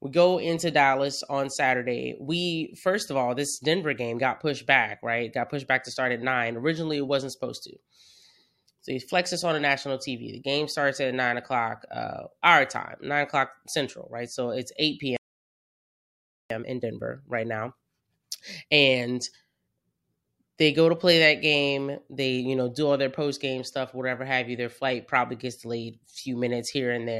we go into Dallas on Saturday. We first of all, this Denver game got pushed back, right? Got pushed back to start at nine. Originally, it wasn't supposed to. So he flexes on the national TV. The game starts at nine o'clock uh, our time, nine o'clock central, right? So it's eight p.m. in Denver right now, and they go to play that game. They you know do all their post game stuff, whatever have you. Their flight probably gets delayed a few minutes here and